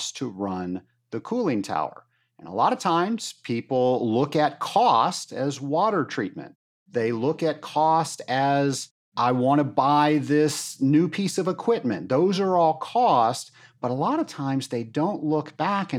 to run the cooling tower. And a lot of times people look at cost as water treatment. They look at cost as I want to buy this new piece of equipment. Those are all cost, but a lot of times they don't look back